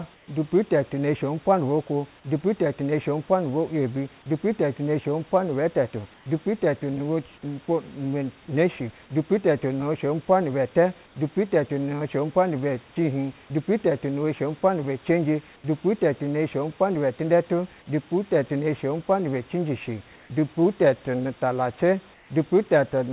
dupu tɛtu ne she upwa nubwakwo, dupu tɛtu yebi, dupu tɛtu neshe unapwa ni bɛ tɛtu, dupu tɛtu nu wo sh nbn ni bɛ neshi, dupu tɛtu neshe umpwa nibɛtɛ dupu tɛtu neshe umpwa ni bɛ cihiɧ, dupu tɛtu neshe umpwani bɛ cenje, dupu tɛtu neshe umpwa ni bɛ tindɛtu, duputɛtu neshe umpwa ni bɛ cinjishi, dupu tɛtu nu talacɛ, dupu tɛtu nu